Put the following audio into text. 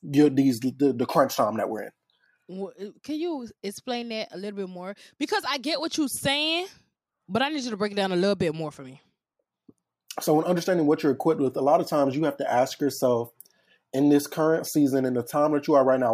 your, these the, the crunch time that we're in. Uh, can you explain that a little bit more? Because I get what you're saying, but I need you to break it down a little bit more for me. So, in understanding what you're equipped with, a lot of times you have to ask yourself in this current season, in the time that you are right now,